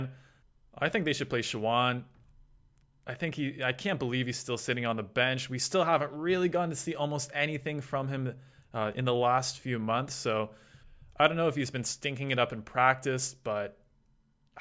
I think they should play Sharone. I think he. I can't believe he's still sitting on the bench. We still haven't really gotten to see almost anything from him uh, in the last few months. So I don't know if he's been stinking it up in practice, but